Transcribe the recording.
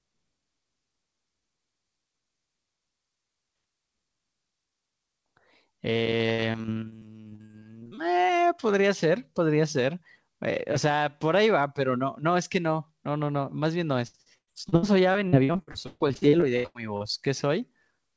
Eh, mm, eh, podría ser, podría ser. Eh, o sea, por ahí va, pero no, no, es que no, no, no, no, más bien no es. No soy ave ni avión, pero surco el cielo y dejo mi voz. ¿Qué soy?